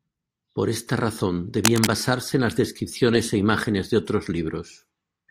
Por esta razón debían basarse en las descripciones e imágenes de otros libros.